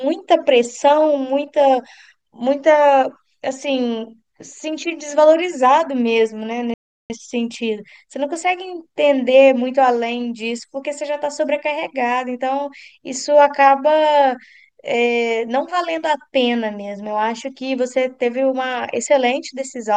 muita pressão, muita, muita, assim, se sentir desvalorizado mesmo, né, nesse sentido. Você não consegue entender muito além disso, porque você já está sobrecarregado. Então, isso acaba é, não valendo a pena mesmo. Eu acho que você teve uma excelente decisão,